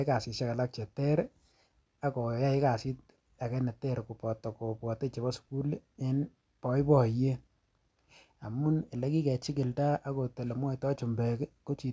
kasishek alak cheter ak koyai kasit ake neter koboto kobwote chebo sukul en boiboiyet, amun elekikechikilda akot elemwoito chumbek ii kochito